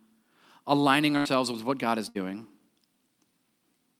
aligning ourselves with what God is doing